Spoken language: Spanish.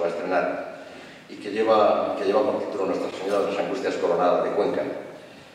va a estrenar y que lleva, que lleva por título Nuestra Señora de las Angustias Coronadas de Cuenca.